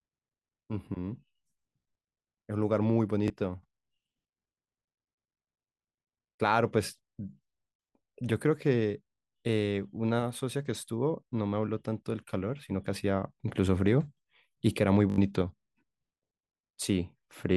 Ujú. Es un lugar muy bonito. Claro, pues yo creo que eh, una socia que estuvo no me habló tanto del calor, sino que hacía incluso frío y que era muy bonito. Sí,